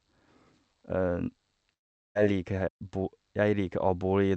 jeg liker bo Jeg liker å bor i